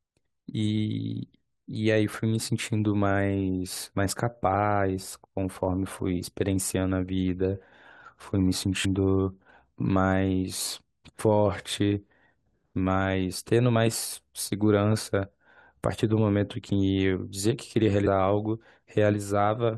e, e aí fui me sentindo mais, mais capaz, conforme fui experienciando a vida, fui me sentindo mais forte. Mas tendo mais segurança, a partir do momento que eu dizia que queria realizar algo, realizava